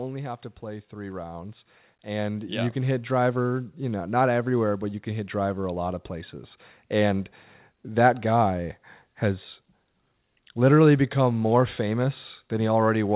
only have to play three rounds and yeah. you can hit driver you know not everywhere but you can hit driver a lot of places and that guy has literally become more famous than he already